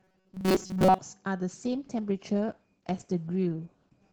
these blocks are the same temperature as the grill